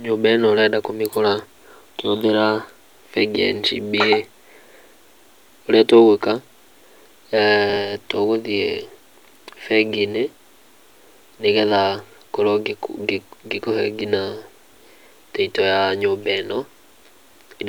nyũmba ĩno, ũrenda kũmĩgũra ũkĩhũthĩra bengi ya NCBA, ũrĩa tũgũĩka tũgũthiĩ bengi-inĩ, nĩgetha ngorwo ngĩkũhe nginya title ya nyũmba ĩno indo